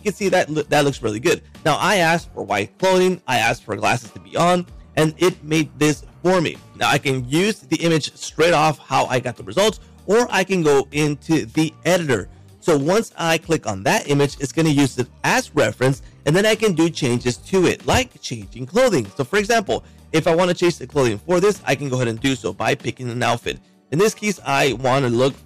can see that lo that looks really good. Now I asked for white clothing, I asked for glasses to be on, and it made this for me. Now I can use the image straight off how I got the results, or I can go into the editor. So once I click on that image, it's going to use it as reference, and then I can do changes to it, like changing clothing. So for example, if I want to change the clothing for this, I can go ahead and do so by picking an outfit. In this case, I want to look,